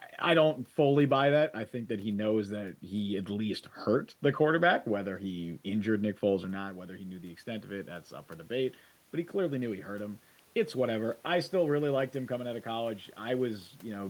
I don't fully buy that. I think that he knows that he at least hurt the quarterback, whether he injured Nick Foles or not, whether he knew the extent of it, that's up for debate. But he clearly knew he hurt him it's whatever. I still really liked him coming out of college. I was, you know,